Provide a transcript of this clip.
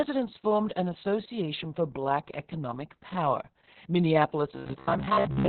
residents formed an association for black economic power. Minneapolis at the time had